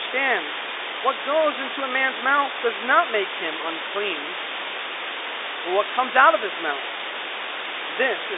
understand. What goes into a man's mouth does not make him unclean, but what comes out of his mouth this